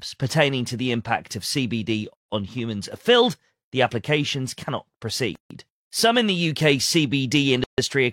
pertaining to the impact of CBD on humans are filled, the applications cannot proceed. Some in the UK CBD industry are